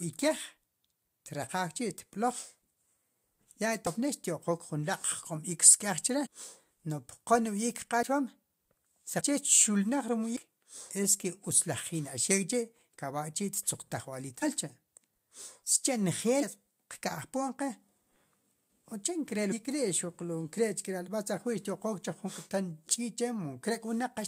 ikej t-raqaaj k'chi xtb'loj yak'taq xtopnik xtyo'qook jun laq jk'omiik sk'ej chre' noj kpqoj wu iiq tqaaj chpom si qache txulnaj rim wu iik eske utz laj jinaxeel chi kab'aal chi tzuqtaj wu aliit rmal cha, sicha nejeel qka'jpoon qe uche nkare' iiq ri' xuq lo nkare' ri alb'atz ajwi' tyoqook che ju k'ten ch'iich chre' mu nkare' wnaq k'a,